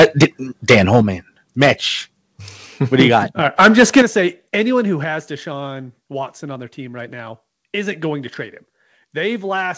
let Dan Holman, Mitch, what do you got? I'm just gonna say anyone who has Deshaun Watson on their team right now isn't going to trade him. They've